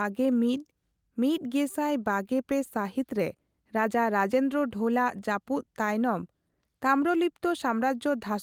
᱑᱐᱒᱓ ᱥᱟᱦᱤᱛᱨᱮ ᱨᱟᱡᱟ ᱨᱟᱡᱮᱱᱫᱨᱚ ᱰᱷᱳᱞ᱾ᱟᱜ ᱡᱟᱯᱩᱫᱽ ᱛᱟᱭᱱᱟᱢ ᱛᱟᱢᱨᱚᱞᱤᱯᱽᱛᱚ ᱥᱟᱢᱨᱟᱡᱽᱡᱚ